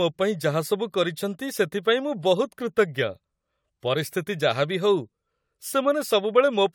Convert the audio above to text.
ମୋ' ପାଇଁ ଯାହାସବୁ କରିଛନ୍ତି ସେଥିପାଇଁ ମୁଁ ବହୁତ କୃତଜ୍ଞ । ପରିସ୍ଥିତି ଯାହା ବି ହଉ, ସେମାନେ ସବୁବେଳେ ମୋ